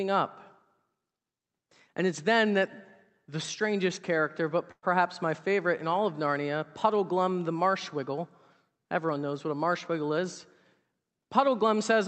up. And it's then that the strangest character, but perhaps my favorite in all of Narnia, Puddleglum the Marshwiggle. Everyone knows what a marshwiggle is. Puddleglum says,